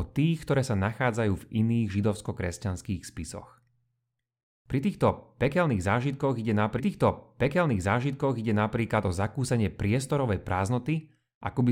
tých, ktoré sa nachádzajú v iných židovsko-kresťanských spisoch. Pri týchto pekelných zážitkoch ide napríklad o zakúsenie priestorovej prázdnoty, ako by